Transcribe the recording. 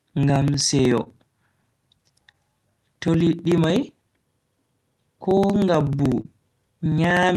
ngam seyo. to liddi mai ko ngabbu nyami